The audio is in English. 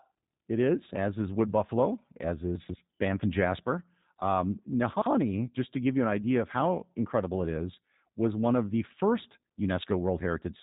It is, as is Wood Buffalo, as is Banff and Jasper. Um, Nahanni, just to give you an idea of how incredible it is, was one of the first UNESCO World Heritage